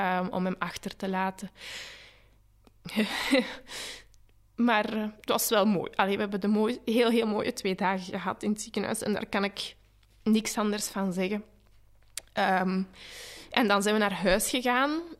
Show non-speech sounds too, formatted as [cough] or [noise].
ehm, om hem achter te laten. [laughs] maar eh, het was wel mooi. Allee, we hebben de mooie, heel, heel mooie twee dagen gehad in het ziekenhuis en daar kan ik niks anders van zeggen. Ehm, en dan zijn we naar huis gegaan,